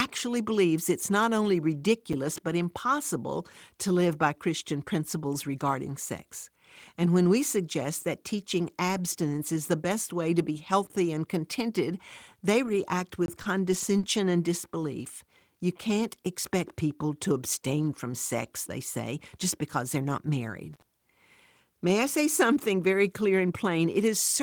actually believes it's not only ridiculous but impossible to live by Christian principles regarding sex. And when we suggest that teaching abstinence is the best way to be healthy and contented, they react with condescension and disbelief. You can't expect people to abstain from sex, they say, just because they're not married. May I say something very clear and plain? It is